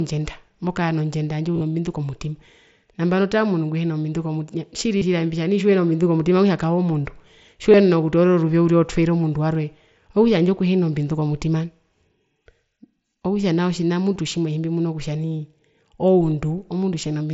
ndjenda handje uno mbindu komutima nambano tara omundu nguhena mbindu komutima, tjiri tjiri ami mbitja nai tjiuhena mbindu komutima okutja kaove omundu tjiuyenena okutoora oruvyo uriri otwere momundu warwe okutja handje okuhena mbindu komutima, okutja nao tjina tjimbimuna kutja nai oundu omundu tjeno mbindu